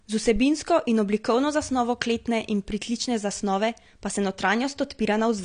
Z vsebinsko in oblikovno zasnovo kletne in pritlične zasnove pa se notranjost odpira navzven.